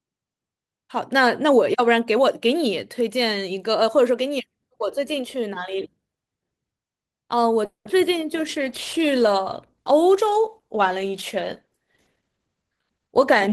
好，那那我要不然给我给你推荐一个，呃，或者说给你我最近去哪里呃，我近就是去了欧洲玩了一圈，我感